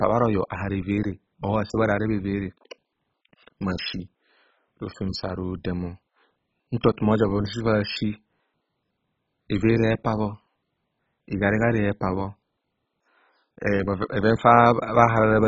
royor ahar everr or asebha royor areb evere masi rofem sa rohodam o. Nta okumo oja bhoven aosi fasi evere epabho, igari gari, epabho, bhevenevene fa bha hara